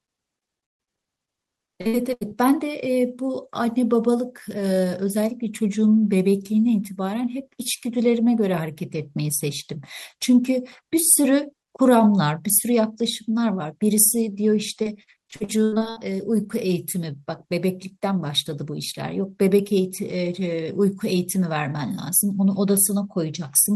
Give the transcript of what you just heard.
Evet evet ben de e, bu anne babalık e, özellikle çocuğumun bebekliğine itibaren hep içgüdülerime göre hareket etmeyi seçtim. Çünkü bir sürü kuramlar, bir sürü yaklaşımlar var. Birisi diyor işte çocuğuna e, uyku eğitimi bak bebeklikten başladı bu işler. Yok bebek eğiti, e, e, uyku eğitimi vermen lazım. Onu odasına koyacaksın,